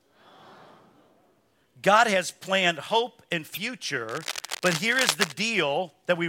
God has planned hope and future, but here is the deal that we